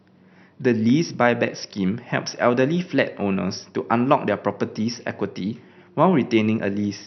the Lease Buyback Scheme helps elderly flat owners to unlock their property's equity while retaining a lease